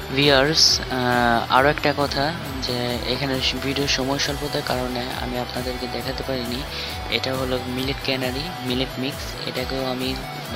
viewers আরও একটা কথা যে এখানে ভিডিও সময় স্বল্পতার কারণে আমি আপনাদেরকে দেখাতে পারিনি এটা হলো মিলেট ক্যানারি মিলেট মিক্স এটাকেও আমি